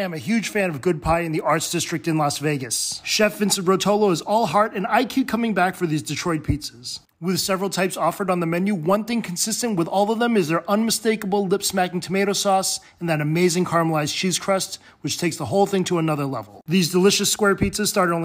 am a huge fan of Good Pie in the Arts District in Las Vegas. Chef Vincent Rotolo is all heart and IQ coming back for these Detroit pizzas. With several types offered on the menu, one thing consistent with all of them is their unmistakable lip smacking tomato sauce and that amazing caramelized cheese crust, which takes the whole thing to another level. These delicious square pizzas start at only